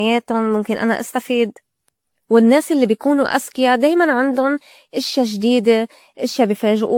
حياةٌ مُمكن أنا أستفيد. والنّاس الّي بكونوا أزكيا دايماً عندُن إشيا جديدة، إشيا بي فاجأوك